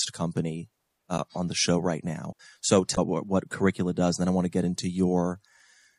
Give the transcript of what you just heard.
company uh, on the show right now. So tell about what, what, Curricula does, and then I want to get into your